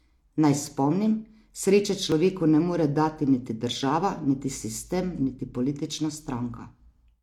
Naj spomnim: "Sreče človeku ne more dati niti država niti sistem niti politična stranka.